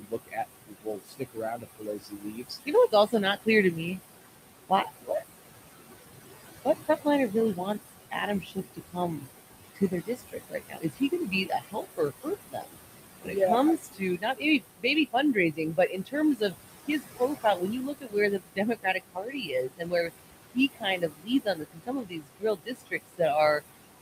look at will stick around if Pelosi leaves. You know what's also not clear to me? Why what? what frontliner really wants Adam Schiff to come to their district right now? Is he going to be a help or hurt them when it yeah, comes I, to not maybe maybe fundraising, but in terms of his profile? When you look at where the Democratic Party is and where he kind of leads on this, in some of these drill districts that are you